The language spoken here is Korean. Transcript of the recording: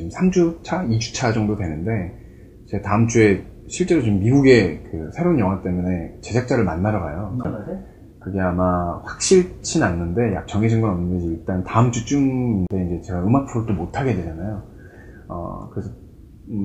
3주 차, 2주 차 정도 되는데 제가 다음 주에 실제로 지금 미국의 그 새로운 영화 때문에 제작자를 만나러 가요. 음, 가야 돼? 그게 아마 확실치는 않는데 약 정해진 건 없는데 일단 다음 주쯤인데 이제 제가 음악 프로를또못 하게 되잖아요. 어 그래서